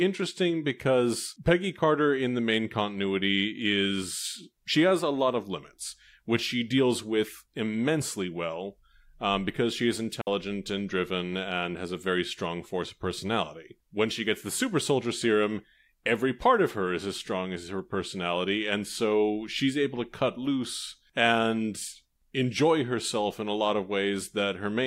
interesting because Peggy Carter in the main continuity is she has a lot of limits, which she deals with immensely well um, because she is intelligent and driven and has a very strong force of personality. When she gets the super soldier serum, every part of her is as strong as her personality, and so she's able to cut loose and enjoy herself in a lot of ways that her